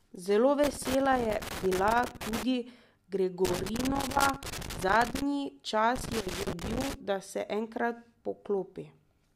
Zelo vesela je bila tudi Gregorinova: 'Zadnji čas je že bil, da se enkrat poklopi.